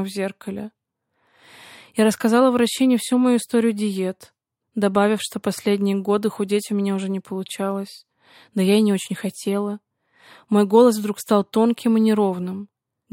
в зеркале. Я рассказала врачине всю мою историю диет, добавив, что последние годы худеть у меня уже не получалось. Да я и не очень хотела. Мой голос вдруг стал тонким и неровным.